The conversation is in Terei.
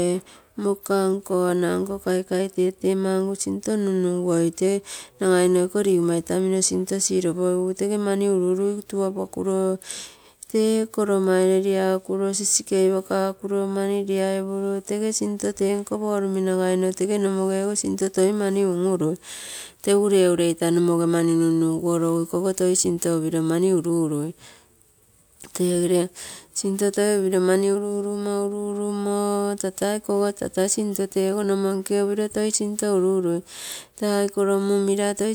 moka nko ananko kaikai tetemangu sinto nunnuguoi. Nagai no iko ligomma itamino sinto siropogigu tege mani un urui tuopakuro tee kovo maire liakuro sisikeipakuro ani uaipuro tege sinto tenko parui nagaimo tese nomoge ogo sinto toimani un urui. Tegu lee ureita nomoge mani numnumguo rosu ikoge toi sinto upiro mani uru urui. Tegere sinto toi upiro mani uru urumo, uru urumo tata iko tata sinto teso nomonke toi upiro sinto uru urui. Tai koro mumira toi